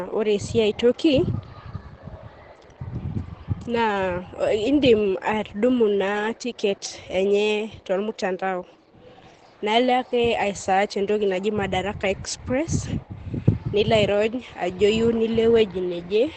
ore si aitoki na indim atudumu ticket enye tormutandao na ilo ake aisearch madaraka exprees nilo airony ajo iyieu nilobewoi